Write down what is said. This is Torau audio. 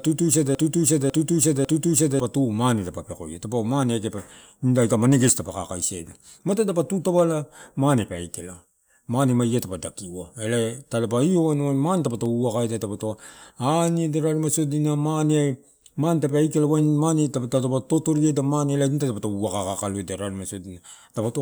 tada tu mane dapa pekoia taupa mane aika mane gesi dapa kakaisi eda, ma, tadapa tu, tavala mane pe aikala mane ma ia dapa dakiua, ela talapa ioua aini mane dapoto waka eda, tadapo anieda raremai sodina, mane tape aikala waini, mane tadapo totorueda mane, waini mane ela nida dapato waka kakalo eda takatoua mane raremai